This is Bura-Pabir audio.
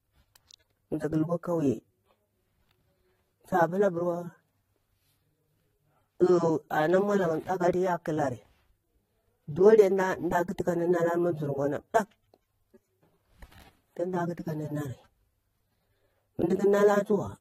mu taku lukwa kwaye tsapila aburwa ya malla yimmi ɗaku ala ya ƙalari dole mda ƙatu da mda nalari muta ɗakku tun mda ƙitu ka mda nalri mu mda ƙanala tsuwa.